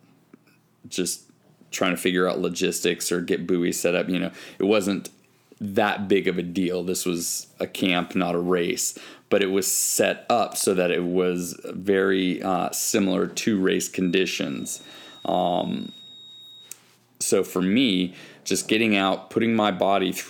just trying to figure out logistics or get buoys set up, you know, it wasn't that big of a deal. This was a camp, not a race, but it was set up so that it was very uh, similar to race conditions. Um, so for me, just getting out, putting my body